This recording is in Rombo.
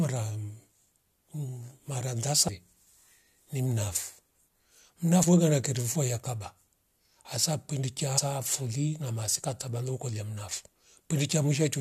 mara mhh, mhh mara njaza sanale ni mnafu mnafu huwaga karevufo yakaba hasa pwindi cha sa fuli na masika taba lokolia mnafu pwiri cha mwisho yai